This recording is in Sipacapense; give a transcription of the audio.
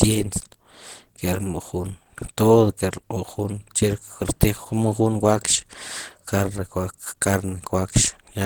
tresient ke'r mu jun tod kerqu' jun cheri kertij jun wax car wax ya